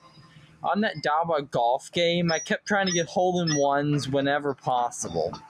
on that Dawa golf game, I kept trying to get hole-in-ones whenever possible.